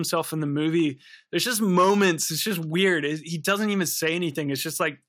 himself in the movie, there's just moments. It's just weird. It, he doesn't even say anything. It's just like